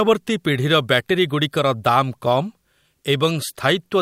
ପରବର୍ତ୍ତୀ ପିଢ଼ିର ବ୍ୟାଟେରୀଗୁଡ଼ିକର ଦାମ କମ୍ ଏବଂ ସ୍ଥାୟିତ୍ଵ